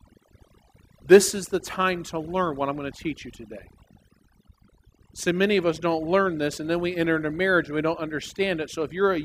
This is the time to learn what I'm going to teach you today. So many of us don't learn this, and then we enter into marriage and we don't understand it. So if you're a